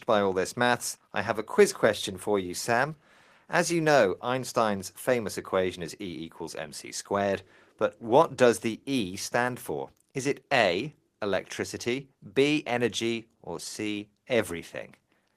by all this maths, I have a quiz question for you, Sam. As you know, Einstein's famous equation is E equals mc squared, but what does the E stand for? Is it A, electricity, B, energy, or C, everything?